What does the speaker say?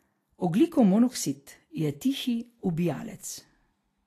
Ogljikov monoksid je tihi ubijalec.